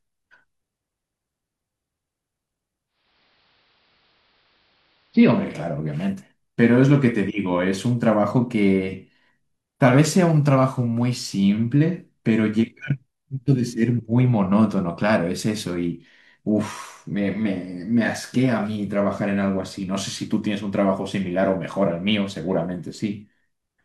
Sí, hombre, claro, obviamente. Pero es lo que te digo, es un trabajo que tal vez sea un trabajo muy simple, pero llega al punto de ser muy monótono, claro, es eso. Y, uff, me, me, me asquea a mí trabajar en algo así. No sé si tú tienes un trabajo similar o mejor al mío, seguramente sí.